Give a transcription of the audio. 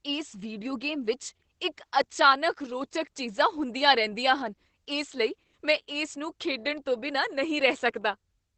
ਇਸ video game ਵਿੱਚ ਇੱਕ ਅਚਾਨਕ ਰੋਚਕ ਚੀਜ਼ਾਂ ਹੁੰਦੀਆਂ ਰਹਿੰਦੀਆਂ ਹਨ ਇਸ ਲਈ ਮੈਂ ਇਸਨੂੰ ਖੇਡਣ ਤੋਂ ਬਿਨਾਂ ਨਹੀਂ ਰਹਿ ਸਕਦਾ!